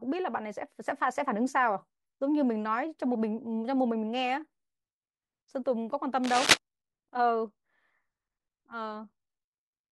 cũng biết là bạn này sẽ sẽ pha- sẽ phản ứng sao à? giống như mình nói cho một mình cho một mình mình nghe á Sơn Tùng có quan tâm đâu ừ ờ